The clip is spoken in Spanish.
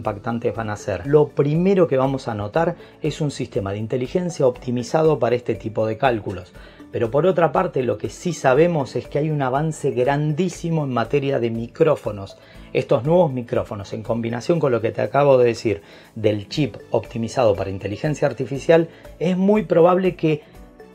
impactantes van a ser. Lo primero que vamos a notar es un sistema de inteligencia optimizado para este tipo de cálculos. Pero por otra parte, lo que sí sabemos es que hay un avance grandísimo en materia de micrófonos. Estos nuevos micrófonos, en combinación con lo que te acabo de decir del chip optimizado para inteligencia artificial, es muy probable que